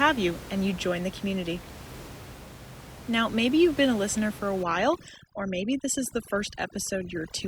have you and you join the community. Now, maybe you've been a listener for a while, or maybe this is the first episode you're